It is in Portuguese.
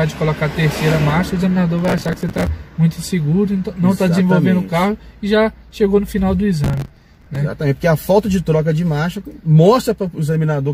de colocar a terceira marcha, o examinador vai achar que você está muito inseguro, então não está desenvolvendo o carro e já chegou no final do exame. Né? Exatamente, porque a falta de troca de marcha mostra para o examinador